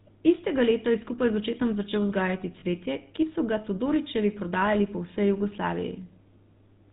Istega leta je skupaj z očetom začel vzgajati cvetje, ki so ga Todorićevi prodajali po vsej Jugoslaviji.